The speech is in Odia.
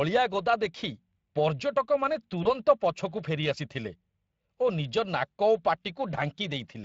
ଅଳିଆ ଗଦା ଦେଖି ପର୍ଯ୍ୟଟକମାନେ ତୁରନ୍ତ ପଛକୁ ଫେରିଆସିଥିଲେ ଓ ନିଜ ନାକ ଓ ପାଟିକୁ ଢାଙ୍କି ଦେଇଥିଲେ।